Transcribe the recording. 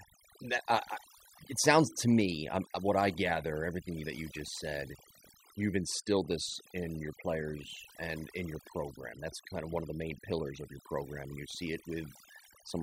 I, it sounds to me, um, uh, what I gather, everything that you just said, you've instilled this in your players and in your program. That's kind of one of the main pillars of your program, and you see it with someone